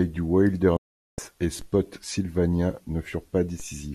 du Wilderness et Spotsylvania ne furent pas décisifs.